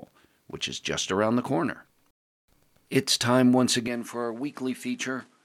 which is just around the corner. It's time once again for our weekly feature